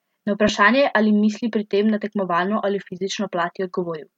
Na vprašanje, ali misli pri tem na tekmovalno ali fizično plat, je odgovoril: